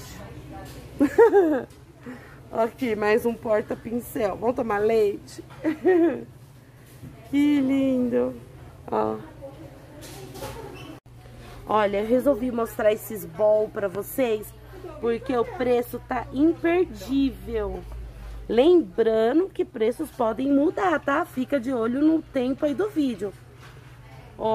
Aqui, mais um porta-pincel. Vamos tomar leite? que lindo! Ó. Olha, resolvi mostrar esses bol pra vocês, porque o preço tá imperdível. Lembrando que preços podem mudar, tá? Fica de olho no tempo aí do vídeo. Ó,